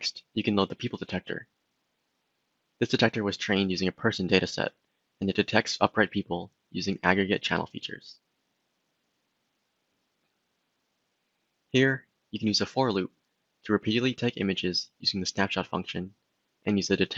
Next, you can load the people detector. This detector was trained using a person dataset, and it detects upright people using aggregate channel features. Here, you can use a for loop to repeatedly take images using the snapshot function and use the detect